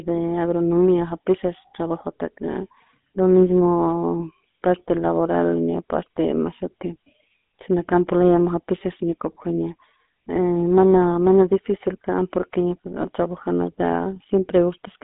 de agronomia japishash trabajota lo mismo parte laboral ña parte mashuti chashna campo laya japishapish ñukapuk ña mana dificil can porque ñukapak trabajana siempre gushtashkani